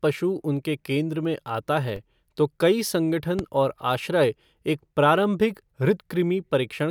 पशु उनके केंद्र में आता है तो कई संगठन और आश्रय एक प्रारंभिक हृद्कृमि परीक्षण